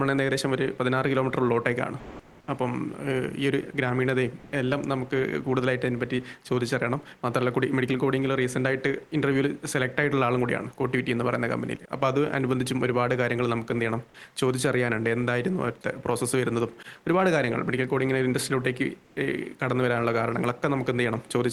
ഏകദേശം ഒരു പതിനാറ് കിലോമീറ്റർ ഉള്ളോട്ടേക്കാണ് അപ്പം ഈ ഒരു ഗ്രാമീണതയും എല്ലാം നമുക്ക് കൂടുതലായിട്ട് അതിനെപ്പറ്റി ചോദിച്ചറിയണം മാത്രമല്ല കൂടി മെഡിക്കൽ കോഡിങ്ങിൽ റീസെൻ്റായിട്ട് ഇൻ്റർവ്യൂവിൽ സെലക്ട് ആയിട്ടുള്ള ആളും കൂടിയാണ് കോട്ടിവിറ്റി എന്ന് പറയുന്ന കമ്പനിയിൽ അപ്പോൾ അത് അനുബന്ധിച്ചും ഒരുപാട് കാര്യങ്ങൾ നമുക്ക് എന്ത് ചെയ്യണം ചോദിച്ചറിയാനുണ്ട് എന്തായിരുന്നു അടുത്ത പ്രോസസ്സ് വരുന്നതും ഒരുപാട് കാര്യങ്ങൾ മെഡിക്കൽ കോഡിങ്ങിന് ഇൻഡസ്ട്രിയിലോട്ടേക്ക് കടന്നു വരാനുള്ള കാരണങ്ങളൊക്കെ നമുക്ക് എന്ത് ചെയ്യണം